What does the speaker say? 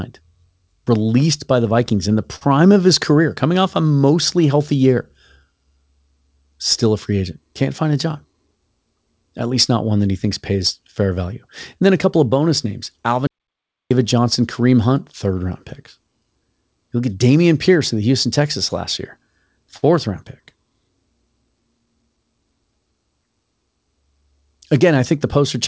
released by the Vikings in the prime of his career, coming off a mostly healthy year, still a free agent. Can't find a job. At least not one that he thinks pays fair value. And then a couple of bonus names Alvin David Johnson, Kareem Hunt, third round picks. You'll get Dameon Pierce in the Houston, Texas last year, fourth round pick. Again, I think the poster